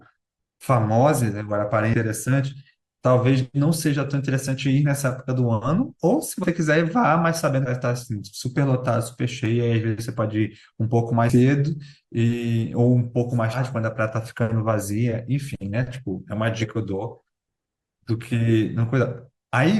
famosa, né, Guarapari é interessante, talvez não seja tão interessante ir nessa época do ano, ou se você quiser, vá, mas sabendo vai estar, assim, super lotado, super cheio, aí às vezes você pode ir um pouco mais cedo, e, ou um pouco mais tarde, quando a praia está ficando vazia, enfim, né? Tipo, é uma dica que eu dou do que não cuidar. Aí